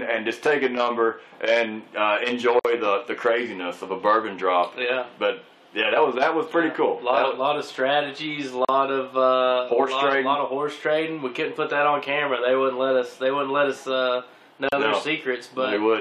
and just take a number and uh, enjoy the the craziness of a bourbon drop. Yeah. But yeah, that was that was pretty yeah. cool. A lot, was, of, lot of strategies, a lot of uh, horse lot, trading, a lot of horse trading. We couldn't put that on camera. They wouldn't let us. They wouldn't let us. Uh, know their secrets, but they wouldn't.